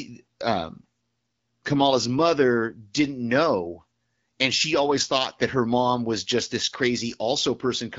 um, Kamala's mother didn't know and she always thought that her mom was just this crazy also person